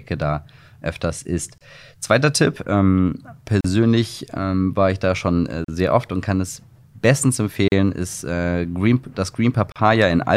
Ecke da öfters ist. Zweiter Tipp, ähm, persönlich ähm, war ich da schon äh, sehr oft und kann es bestens empfehlen ist äh, Green, das Green Papaya in